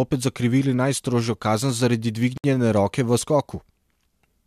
zopet zakrivili najstrožjo kazen zaradi dvignjene roke v skoku.